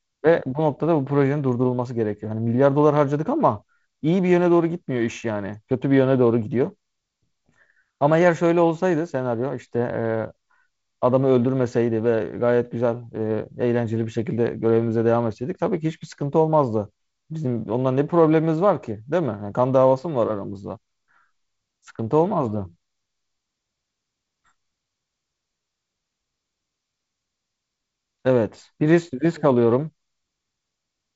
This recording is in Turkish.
Ve bu noktada bu projenin durdurulması gerekiyor. Hani milyar dolar harcadık ama iyi bir yöne doğru gitmiyor iş yani. Kötü bir yöne doğru gidiyor. Ama eğer şöyle olsaydı senaryo işte adamı öldürmeseydi ve gayet güzel, e, eğlenceli bir şekilde görevimize devam etseydik tabii ki hiçbir sıkıntı olmazdı. Bizim ondan ne problemimiz var ki, değil mi? Yani kan davası mı var aramızda? Sıkıntı olmazdı. Evet, bir risk, risk alıyorum.